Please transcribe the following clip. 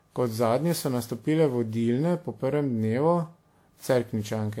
Kot zadnje so nastopile vodilne po prvem dnevu, Cerkničanke.